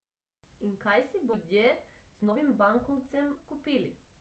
In kaj si ljudje z novim bankovcem kupili?